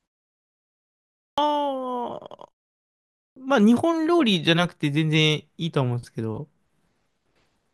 ああ。まあ、日本料理じゃなくて全然いいと思うんですけど、